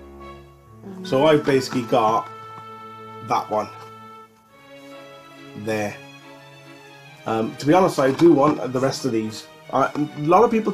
Um, so I've basically got that one there. Um, to be honest, I do want the rest of these. I, a lot of people